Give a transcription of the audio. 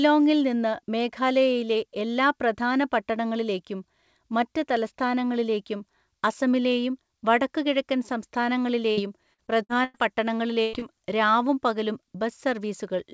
ഷില്ലോങ്ങിൽ നിന്ന് മേഘാലയയിലെ എല്ലാ പ്രധാന പട്ടണങ്ങളിലേക്കും മറ്റ് തലസ്ഥാനങ്ങളിലേക്കും അസമിലെയും വടക്കുകിഴക്കൻ സംസ്ഥാനങ്ങളിലെയും പ്രധാന പട്ടണങ്ങളിലേക്കും രാവും പകലും ബസ് സർവീസുകൾ